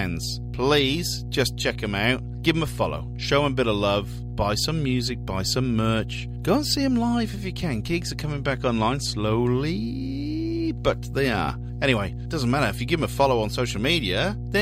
bands. Please just check them out give him a follow, show him a bit of love, buy some music, buy some merch. Go and see him live if you can. Gigs are coming back online slowly, but they are. Anyway, doesn't matter. If you give them a follow on social media,